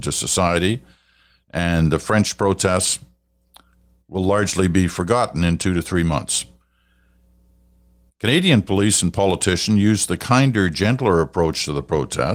to society. And the French protests will largely be forgotten in two to three months. Canadian police and politicians used the kinder, gentler approach to the protests,